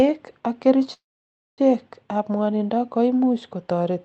beek ak kerichek ab ngwonindo koimuch kotoret